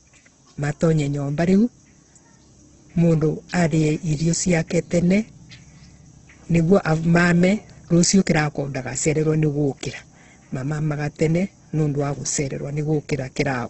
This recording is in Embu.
Matonye nyomba riu mundu arie irio ciake tene niiguo amame nicio kirauko ndagacerereoe ni gukira. Mamamaga tene nondu wa gucererwa ni gukira kirauko.